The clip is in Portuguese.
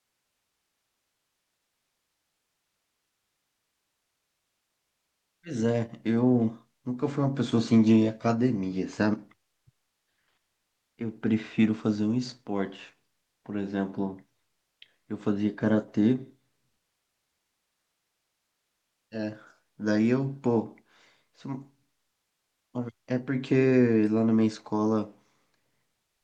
Pois é, eu nunca fui uma pessoa assim de academia, sabe? Eu prefiro fazer um esporte. Por exemplo, eu fazia karatê, é. Daí eu, pô, isso é porque lá na minha escola